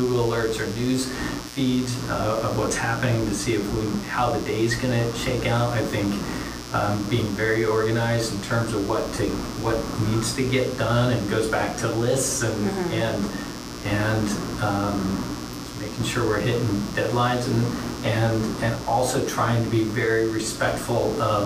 Google alerts or news feeds uh, of what's happening to see if we how the day's going to shake out. I think um, being very organized in terms of what to what needs to get done and goes back to lists and mm-hmm. and and um, making sure we're hitting deadlines and and and also trying to be very respectful of